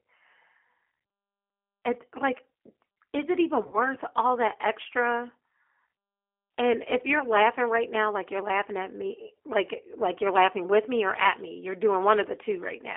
it like is it even worth all that extra? And if you're laughing right now, like you're laughing at me, like like you're laughing with me or at me, you're doing one of the two right